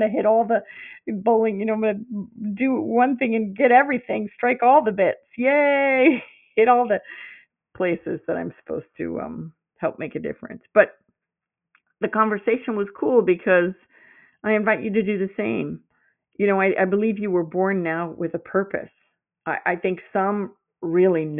to hit all the bowling you know i'm going to do one thing and get everything strike all the bits yay hit all the places that i'm supposed to um, help make a difference but the conversation was cool because i invite you to do the same you know i, I believe you were born now with a purpose I, I think some really